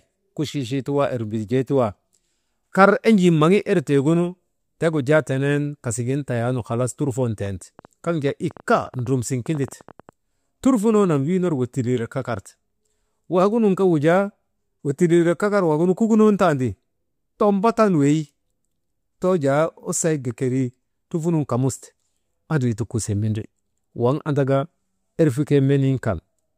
kuchkuchee ti waa, ermbiljee ti waa, kar enjii maŋi ir tiigunu tegu jaa tenen kasigin tayaanu halas turbon tenti. Kaŋ jaa ikka ndromsin kindite, turfunoonaŋ wiiner wuttuleere kakarte wagunun kaa wujaa wuttuleere kakar waagunu kukunon tandi too mbartan wey toojaa usayik ka keri trufunun kamuste andri kuse mendri waŋ andaka erfikee meniin kan